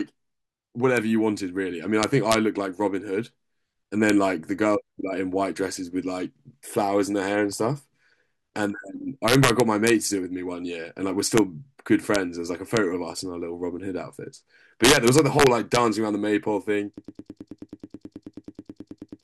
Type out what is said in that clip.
whatever you wanted, really. I mean, I think I looked like Robin Hood and then like the girls like in white dresses with like flowers in their hair and stuff. And then I remember I got my mate to do it with me one year, and like we're still good friends. There's like a photo of us in our little Robin Hood outfits. But yeah, there was like the whole like dancing around the maypole thing,